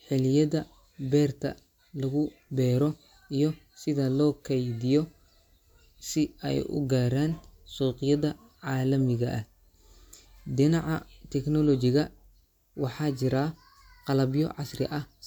xilliyada beerta lagu beero iyo sida loo kaydiyo si ay u gaaraan suuqyada caalamiga ah. Dhinaca technology-ga, waxaa jira qalabyo casri ah